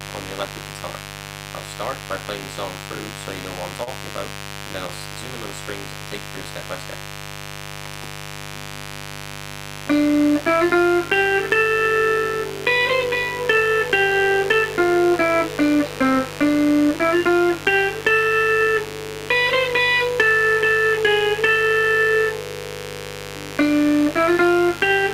on the electric guitar. I'll start by playing the song through so you know what I'm talking about, and then I'll zoom in on the strings and take you through it step by step.